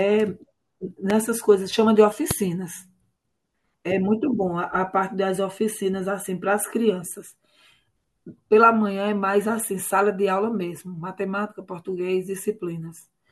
Nessas coisas chama de oficinas. É muito bom a, a parte das oficinas assim para as crianças. Pela manhã é mais assim, sala de aula mesmo, matemática, português, disciplinas.